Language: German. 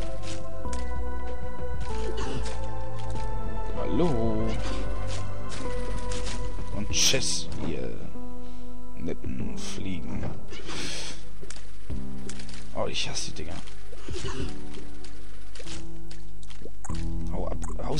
Hallo. Und tschüss, ihr netten Fliegen. Oh, ich hasse die Dinger. Hau ab. Raus,